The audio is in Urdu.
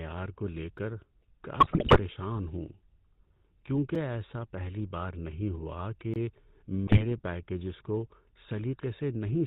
معیار کو لے کر کافی پریشان ہوں، کیونکہ ایسا پہلی بار نہیں ہوا کہ میرے پیکجز کو سلیقے سے نہیں